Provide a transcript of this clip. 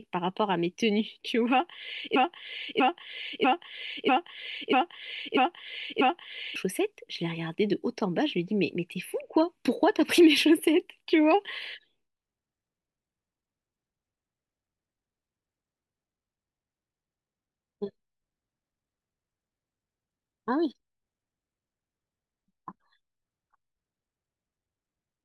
par rapport à mes tenues, tu vois. Et chaussettes, je l'ai regardé de haut en bas, je lui ai dit, mais, mais t'es fou quoi? Pourquoi t'as pris mes chaussettes? Tu vois? Ah oui.